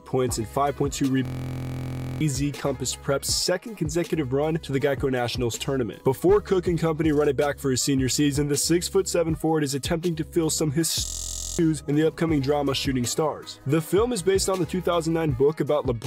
points and 5.2 rebounds AZ Compass Prep's second consecutive run to the Geico Nationals tournament. Before Cook and company run it back for his senior season, the 6'7 forward is attempting to fill some historic shoes in the upcoming drama Shooting Stars. The film is based on the 2009 book about